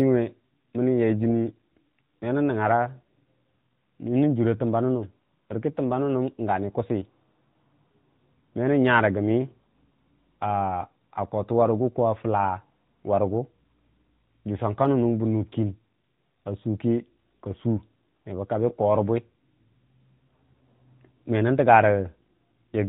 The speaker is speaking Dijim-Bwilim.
we mənnə yai jənni me mən jura təmba nənnəm bərkə təmba nənnəm gani kutsi me mən nya rə gəmmi a kotə warəgu ko fəlla warəgu juswang ka nənəng bə nu kən a suu kəka su me bə kabə kiwirə bwi me nən dəggo yaggi